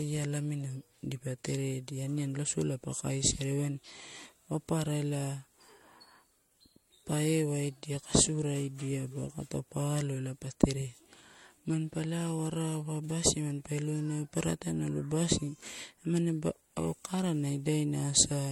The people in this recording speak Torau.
arialamiedia dipa teredia, papara ela pa ewaidia kasuraidia ka taupe alo pa teredia. Manpa lao arawa basi manpa e lowaini, papara taim nalo busi amana kara, basi na idai nasa